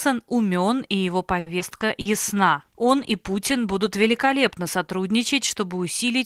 умен и его повестка ясна. Он и Путин будут великолепно сотрудничать, чтобы усилить